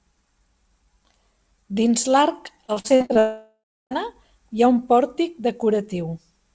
Dins l'arc al centre façana hi ha un pòrtic decoratiu.